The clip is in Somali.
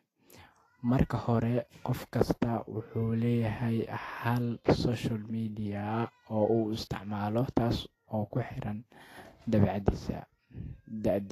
Marka hore, qof kasta wuxuu leeyahay hal social media oo uu aad u isticmaalo, taas oo ku xiran dabeecaddiisa, da'diisa